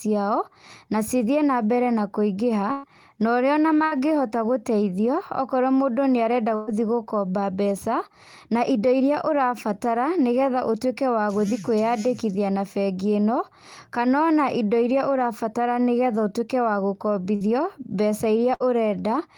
ciao, nacithiĩ nambere kũingĩha, na ũrĩa onamangĩhota gũteithio, okorwo mũndũ nĩarenda gũthiĩ gũkomba mbeca, na indo iria ũrabatara, nĩgetha ũtuĩke wa gũthiĩ kwĩyandĩkithia na bengi ino, kana ona indo iria ũrabatara nĩgetha ũtuĩke wa gũkombithio, mbeca iria ũrenda,